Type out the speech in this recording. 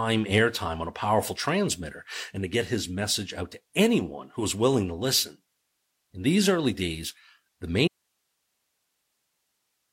airtime on a powerful transmitter and to get his message out to anyone who was willing to listen. In these early days, the main